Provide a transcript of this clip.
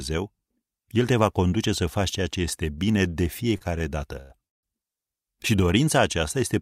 Dumnezeu, El te va conduce să faci ceea ce este bine de fiecare dată. Și dorința aceasta este